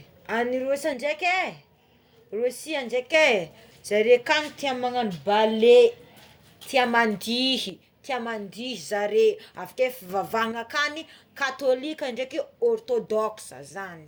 agny Rosia ndraiky é Rosia ndreky é zareo kagny tia magnagno balè tia mandihy tia mandihy zare avekeo fivavahana akagny katolika ndreky eo ortodoska zagny.